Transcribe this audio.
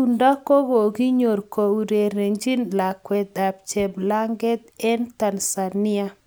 kokokinyor korerechin lakwet ap cheplanget en Tanzania